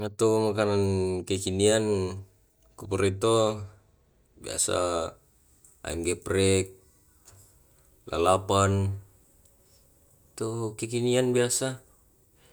Yato makanan kekinian ku purai to biasa ayam geprek lalapan to kekinian biasa